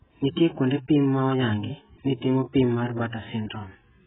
Nitiere kuonde pim maoyangi ni timo pim mar Bartter syndrome.